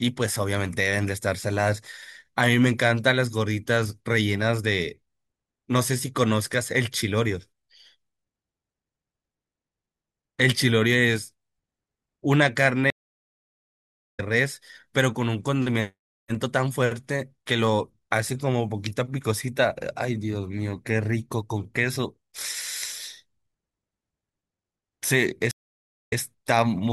y pues obviamente deben de estar saladas. A mí me encantan las gorditas rellenas de, no sé si conozcas el chilorio. El chilorio es una carne res, pero con un condimento tan fuerte que lo hace como poquita picosita. Ay, Dios mío, qué rico con queso. Sí, está muy